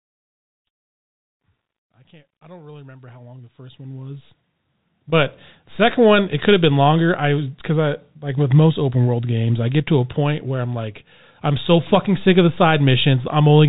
I can't. I don't really remember how long the first one was, but second one it could have been longer. I was because I like with most open world games, I get to a point where I'm like, I'm so fucking sick of the side missions. I'm only